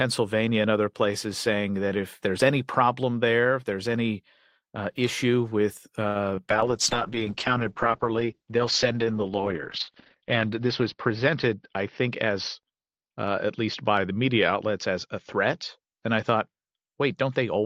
Pennsylvania and other places, saying that if there's any problem there, if there's any uh, issue with uh, ballots not being counted properly, they'll send in the lawyers. And this was presented, I think, as uh, at least by the media outlets as a threat. And I thought, wait, don't they always